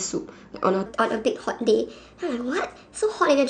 soup like on a on a big hot day then I'm like what so hot and you're